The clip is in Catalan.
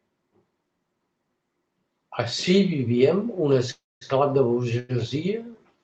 Ací vivíem un esclat de burgesia